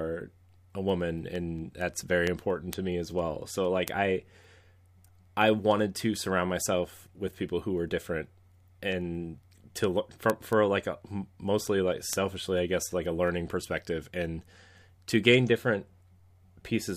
are a woman and that's very important to me as well. So like I I wanted to surround myself with people who were different and to look for, for like a mostly like selfishly I guess like a learning perspective and to gain different pieces